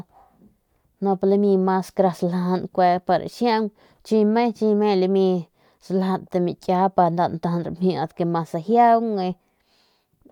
nup lami mas skara saljajan kue para xiaung chi me chi lame saljajan bikia para nda ntajan ramjit mas ajiaung y